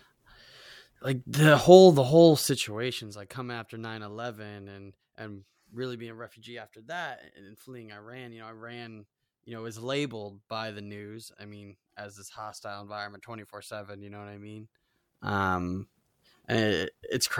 Like the whole the whole situations like come after 9-11 and and really being a refugee after that and fleeing Iran. You know, Iran, you know, is labeled by the news. I mean, as this hostile environment, twenty four seven. You know what I mean? Um, and it's